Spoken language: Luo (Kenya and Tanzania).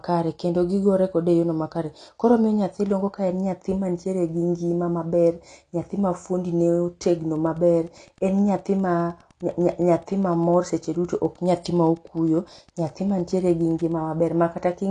makare kendo gigore kode e yono makare koro omiyo nyathi dongo ka entiere gi ngima maber, nyathi ma fuondi ne otegno maber ,en nyathi ma ,nyathi ma mor seche duto ok nyathi ma okuyo, nyathi ma nitiere gi ngima maber makata